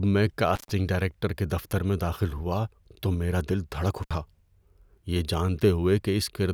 میں casting director کے دفتر میں داخل ہوا تو میرا دل دھڑک اٹھا، یہ جانتے ہوئے کہ اس کردار